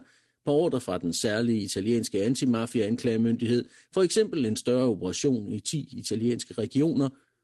på ordre fra den særlige italienske antimafia-anklagemyndighed, for eksempel en større operation i 10 italienske regioner,